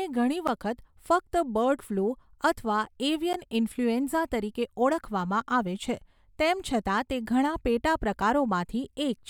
ઘણી વખત ફક્ત બર્ડ ફ્લૂ અથવા એવિયન ઈન્ફલ્યુએન્ઝા તરીકે ઓળખવામાં આવે છે, તેમ છતાં તે ઘણા પેટા પ્રકારોમાંથી એક